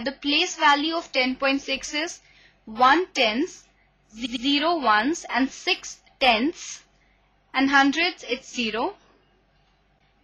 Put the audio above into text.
the place value of 10.6 is 1 tens, 0 ones and 6 tenths and hundreds it's 0.